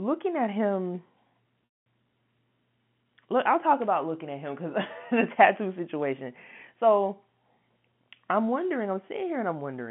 looking at him, look, I'll talk about looking at him because the tattoo situation. So I'm wondering, I'm sitting here and I'm wondering,